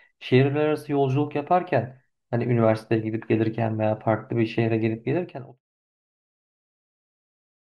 şehirler arası yolculuk yaparken hani üniversiteye gidip gelirken veya farklı bir şehre gidip gelirken otobüste böyle yolu izlemeyi çok severim.